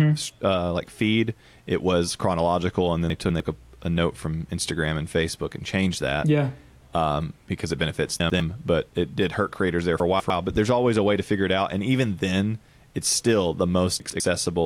mm-hmm. uh, like feed. It was chronological, and then they took a, a, note from Instagram and Facebook and changed that. Yeah. Um, because it benefits them, but it did hurt creators there for a while. But there's always a way to figure it out, and even then, it's still the most accessible